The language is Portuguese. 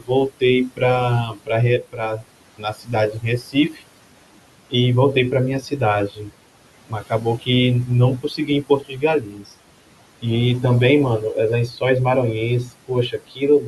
voltei para para na cidade de Recife e voltei para minha cidade. Mas acabou que não consegui em Porto de Galinhas. E também, mano, é Lençóis Maranhenses, poxa, que lugar